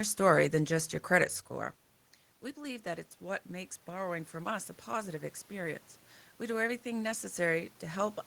story than just your credit score. We believe that it's what makes borrowing from us a positive experience. We do everything necessary to help